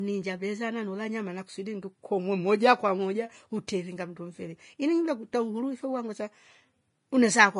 ngamniinjya besa nanoola nyama nakusudi ngiku komoe mojakwa mojautre iringa mndu mfele ini ngilie kupa uhuru ufe wangvesa.